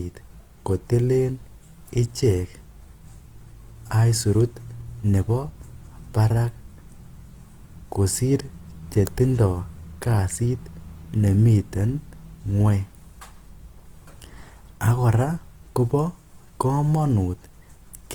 kotilen ichek isurut nebo barak kosir chetindoi kasit nemiten ng'weny akora kobo kamonut